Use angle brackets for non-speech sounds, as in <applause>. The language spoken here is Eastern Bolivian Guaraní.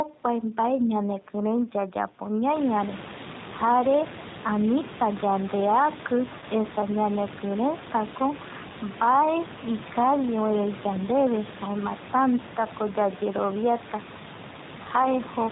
jokuae mbae ñanekirei yayapovae ñaivaere jaere anita yandeaki <noise> esa ñanekireitako mbae ikavi oe oi yndeve jaema tantako yayeroviata jae